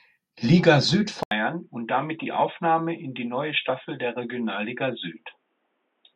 Liga Süd feiern und damit die Aufnahme in die neue Staffel der Regionalliga Süd.